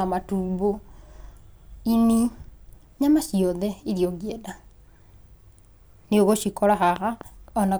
matumbo, ini, cama ciothe iria ũngĩenda nĩũgũcikora haha. Ona